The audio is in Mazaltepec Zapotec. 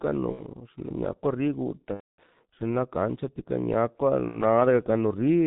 kano xniaꞌ kwarrigutaꞌ xnaꞌ kancha tikaꞌ nia kwa nade kwano rri